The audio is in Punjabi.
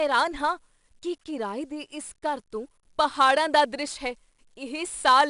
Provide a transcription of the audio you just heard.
ਹੈਰਾਨ ਹਾਂ ਕੀ ਕਿਰਾਏ ਦੇ ਇਸ ਘਰ ਤੋਂ ਪਹਾੜਾਂ ਦਾ ਦ੍ਰਿਸ਼ ਹੈ। ਇਹ ਸਾਹ